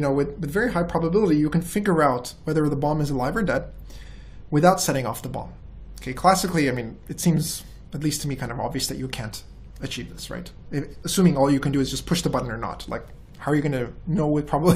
know, with, with very high probability, you can figure out whether the bomb is alive or dead without setting off the bomb. Okay, classically, I mean, it seems, at least to me, kind of obvious that you can't achieve this, right? If, assuming all you can do is just push the button or not, like how are you going to know with probably